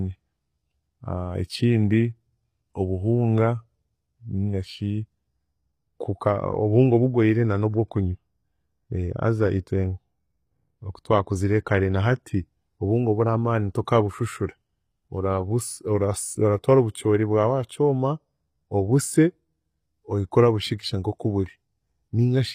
ekindi obuhunga ningashi kuka obuhunga abugoire nan'obwokunywa haza itwe oku twakuzire kare na hati obuhunga oburaha amaani tokaabushushura orabusa orasa oratwara obucoori bwawe aha kyoma, obuse, ohike orabushigisha nk'oku buri ningashi